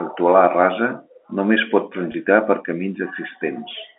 efectuar la rasa només pot transitar per camins existents.